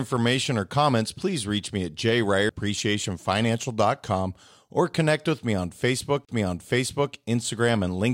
information or comments, please reach me at jryerson appreciationfinancial.com or connect with me on Facebook, Instagram, and